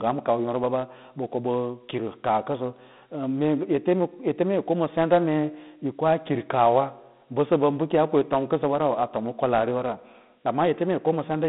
tungya makaranta sə nda things aham kau yora ɓa ɓa ko ɓə kir kaa kanso ete mrr yi ko ma senda mei yi kkoa kir kaawa bəsəɓa kə koyaa tom wa ran a tom n kwalaariwa ra amma memere ete yi koma senda